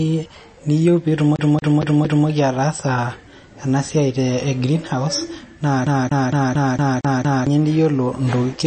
niyieu pee itumoki ataasa ena siai e greenhouse naa nnye niyiolo ntoki,